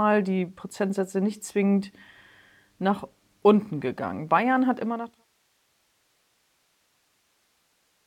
mal, die Prozentsätze nicht zwingend nach unten gegangen. Bayern hat immer noch dreieinhalb Prozent. Das muss man jetzt mal hier mal lobend erwähnen.